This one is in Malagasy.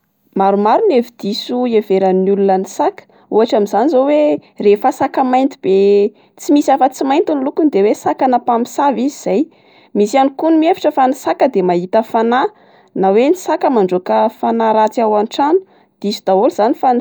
Maromaro ny hevi-diso iheveran'ny olona ny saka, ohatra amin'izany zao oe rehefa saka mainty be tsy misy afatsy mainty ny lokony de oe sakana pamosavy izy zay, misy ihany koa mihevitra fa ny saka de mahita fanahy na oe ny saka mandrôka fanahy ratsy ao atrano, diso daholo zany fa ny